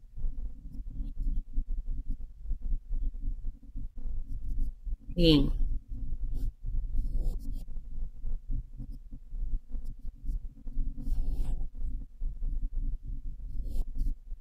sim.